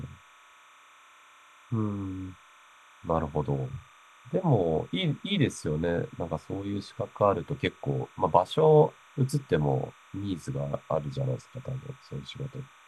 うん。なるほど。でも、いい、いいですよね。なんかそういう資格あると結構、まあ場所移ってもニーズがあるじゃないですか。多分、そういう仕事って。